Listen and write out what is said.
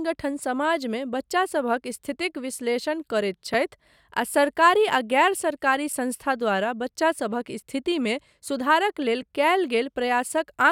सङ्गठन समाजमे बच्चा सभक स्थितिक विश्लेषण करैत छथि आ सरकारी आ गैर सरकारी संस्था द्वारा बच्चासभक स्थितिमे सुधारक लेल कयल गेल प्रयासक